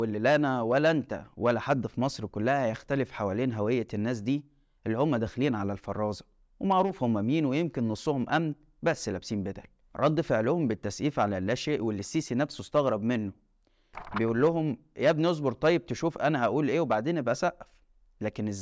واللي لا أنا ولا أنت ولا حد في مصر كلها هيختلف حوالين هوية الناس دي اللي هم داخلين على الفرازة ومعروف هم مين ويمكن نصهم أمن بس لابسين بدل رد فعلهم بالتسقيف على اللاشيء واللي السيسي نفسه استغرب منه بيقول لهم يا ابني اصبر طيب تشوف انا هقول ايه وبعدين ابقى سقف لكن